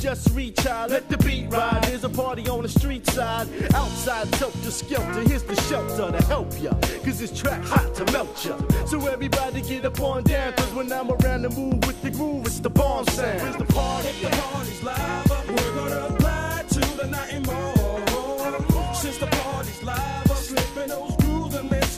just reach out, let the beat ride. There's a party on the street side. Outside, your skelter, here's the shelter to help ya. Cause it's track hot to melt ya. So everybody get up on down, cause when I'm around the move with the groove, it's the bomb sound. Where's the party? the party's live, we're gonna